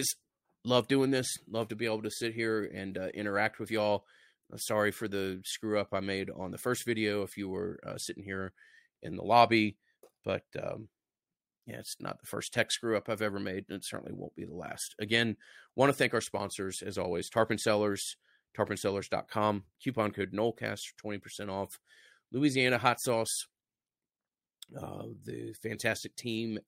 love doing this. Love to be able to sit here and uh, interact with y'all. Uh, sorry for the screw up I made on the first video if you were uh, sitting here in the lobby, but um, yeah, it's not the first tech screw up I've ever made, and it certainly won't be the last. Again, want to thank our sponsors as always Tarpon Cellars, tarponcellars.com, coupon code NOLECAST for 20% off, Louisiana Hot Sauce, uh, the fantastic team